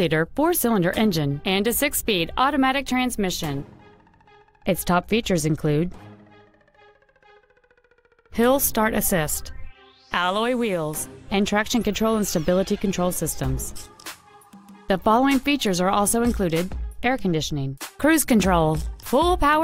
four-cylinder engine and a six-speed automatic transmission. Its top features include hill start assist, alloy wheels, and traction control and stability control systems. The following features are also included air conditioning, cruise control, full power